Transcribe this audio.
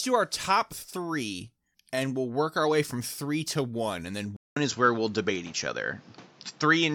do our top three and we'll work our way from three to one, and then one is where we'll debate each other. Three and